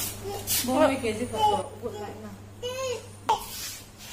Boleh ke sih foto ugut lain lah.